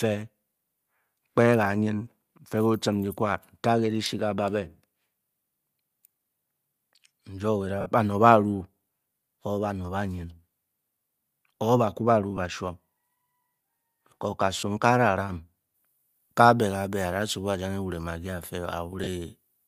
dikwa nta, ke di shi kababe njwo weather bano ba ru or ba hym or baku ba ru bachwom kena kasu nke a'da ram ke